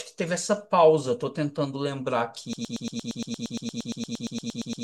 que teve essa pausa. Tô tentando lembrar aqui.